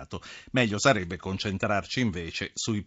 Meglio sarebbe concentrarci invece sui